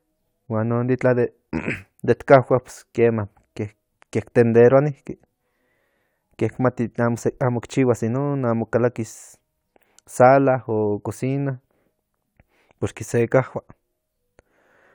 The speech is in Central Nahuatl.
huan innon itla det kahua kema que tenderoa niki le ki mati amo ki chihuas in non amo kalakis sala o cocina porque se kahua